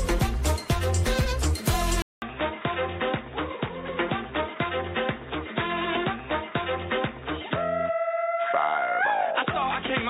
fire